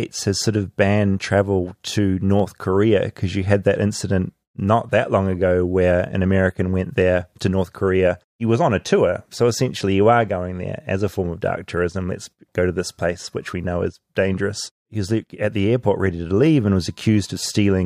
has sort of banned travel to North Korea because you had that incident not that long ago where an American went there to North Korea. He was on a tour. So essentially, you are going there as a form of dark tourism. Let's go to this place, which we know is dangerous he was at the airport ready to leave and was accused of stealing